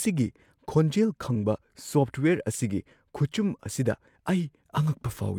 ꯃꯁꯤꯒꯤ ꯈꯣꯟꯖꯦꯜ ꯈꯪꯕ ꯁꯣꯐꯋꯦꯌꯔ ꯑꯁꯤꯒꯤ ꯈꯨꯆꯨꯝ ꯑꯁꯤꯗ ꯑꯩ ꯑꯉꯛꯄ ꯐꯥꯎꯏ꯫